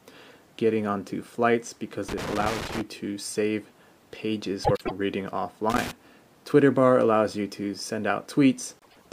getting onto flights because it allows you to save pages for reading offline. Twitter bar allows you to send out tweets